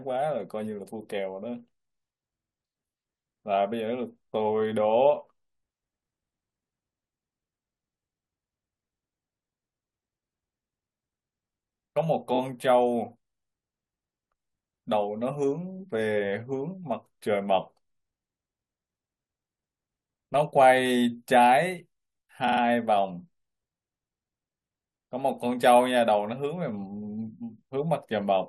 quá rồi coi như là thua kèo rồi đó là bây giờ là tôi đố có một con trâu đầu nó hướng về hướng mặt trời mọc nó quay trái hai vòng có một con trâu nha đầu nó hướng về hướng mặt trời mọc